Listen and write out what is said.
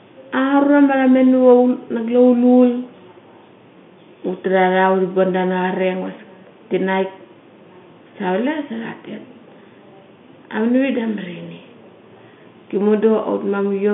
Anga rura mat tamet na glaulul, utra ra uri bon da na reng diwa thinaik sa kule sa ra tet. Arinivik dia amar ini doki mundu aun mamak iom